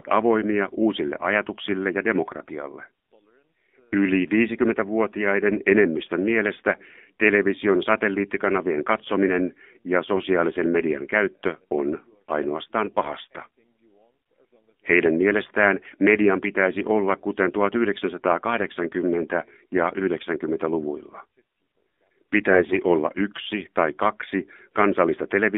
avoimia uusille ajatuksille ja demokratialle. Yli 50-vuotiaiden enemmistön mielestä television satelliittikanavien katsominen ja sosiaalisen median käyttö on ainoastaan pahasta. Heidän mielestään median pitäisi olla kuten 1980- ja 90-luvuilla. Pitäisi olla yksi tai kaksi kansallista